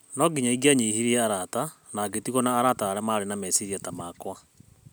No nginya ingĩanyihirie arata na ngĩtigwo na arata arĩa marĩ na meciria ta makwa.